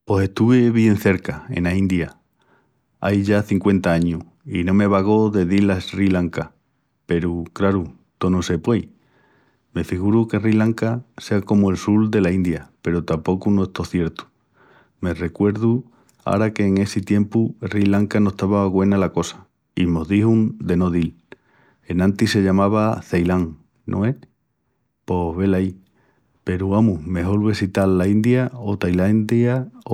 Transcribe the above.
Pos estuvi bien cerca, ena India, ai ya cinqüenta añus i no me vagó de dil a Sri Lanka peru, craru, tó no se puei. Me figuru que Sri Lanka sea comu el sul dela India peru tapocu no estó ciertu. Me recuerdu ara que en essi tiempu Sri Lanka no estava güena la cosa i mos dixun de no dil. Enantis se llamava Ceilán, no es? Pos velaí! Peru, amus, mejol vesital la India o Tailandia o